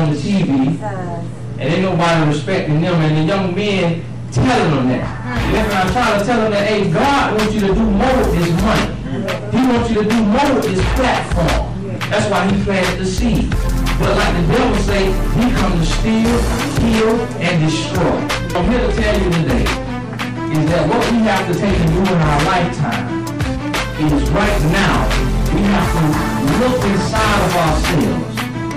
the TV, and ain't nobody respecting them, and the young men telling them that. And I'm trying to tell them that, hey, God wants you to do more with this money. He wants you to do more with this platform. That's why he planted the seed. But like the devil say, he come to steal, kill, and destroy. I'm here to tell you today is that what we have to take and do in our lifetime is right now we have to look inside of ourselves